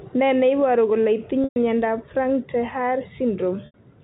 Ne ne iporu kolr itinye miondap Frank Ter Haar syndrome?